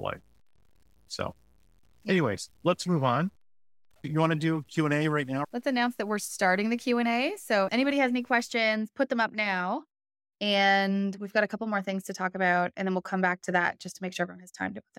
wine. So anyways, let's move on. You want to do Q&A right now? Let's announce that we're starting the Q&A. So anybody has any questions, put them up now. And we've got a couple more things to talk about and then we'll come back to that just to make sure everyone has time to put